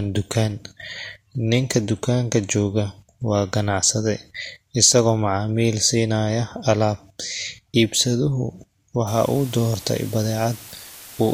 dukaan, ninka dukaanka jooga waa ganacsade, asaga oo macamil siinaya alaab, iibsadahu waxaa uu doorte badeecad uu